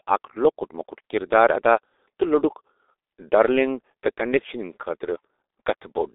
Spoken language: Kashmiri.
اکھ لۅکُٹ مۅکُٹ کردار ادا تہٕ لوٚڈُکھ، ڈرلنگ اور کنڈیشننگ خٲطرٕ کھٔتۍ بوٚٹھ